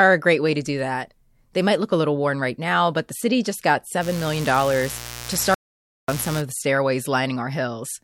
are a great way to do that. They might look a little worn right now, but the city just got $7 million to start on some of the stairways lining our hills.